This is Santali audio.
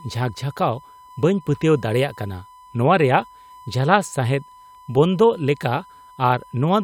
ᱡᱷᱟᱠ ᱡᱷᱟᱠᱟᱣ ᱵᱟᱹᱧ ᱯᱟᱹᱛᱭᱟᱹᱣ ᱫᱟᱲᱮᱭᱟᱜ ᱠᱟᱱᱟ ! ᱱᱚᱶᱟ ᱨᱮᱭᱟᱜ ᱡᱷᱟᱞᱟᱥ ᱥᱟᱸᱦᱮᱫᱽ ᱵᱚᱱᱫᱚᱜ ᱞᱮᱠᱟ, ᱟᱨ ᱱᱚᱶᱟ